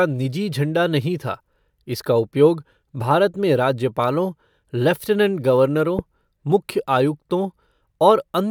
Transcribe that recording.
निजी झंडा नहीं था, इनका उपयोग भारत में राज्यपालों, लेफ़्टिनेंट गवर्नरों, मुख्य आयुक्तों और अन्य